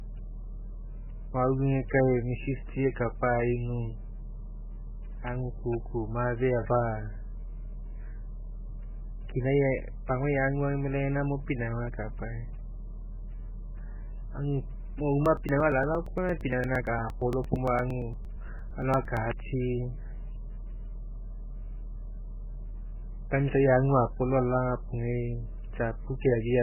o auegekae mrs tsi ekapa ainu agu kuku mafe afa'a lkinai pagua aguega lai agu gaina mo pinauga akapa mo uma pinauga alao koa aga mo lai agu gaina pinauga akapa a'apolo puo lai agu alao akatsi time isa agu a'apolo alao agapugeai tsiapu keafia